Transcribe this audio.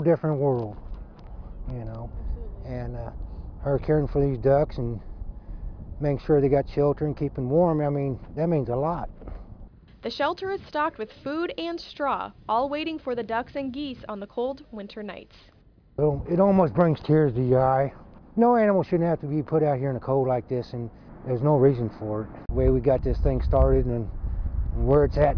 different world, you know. And uh, her caring for these ducks and making sure they got shelter and keeping warm, I mean, that means a lot. The shelter is stocked with food and straw, all waiting for the ducks and geese on the cold winter nights. It almost brings tears to your eye no animal shouldn't have to be put out here in the cold like this, and there's no reason for it. The way we got this thing started and, where it's at